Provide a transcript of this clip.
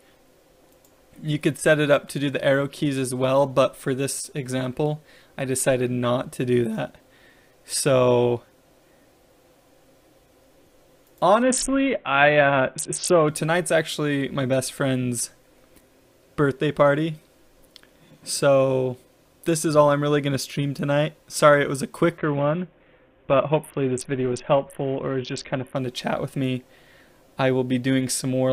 you could set it up to do the arrow keys as well, but for this example, I decided not to do that. So honestly, I uh, so tonight's actually my best friend's birthday party. So this is all I'm really going to stream tonight. Sorry it was a quicker one, but hopefully this video was helpful or was just kind of fun to chat with me. I will be doing some more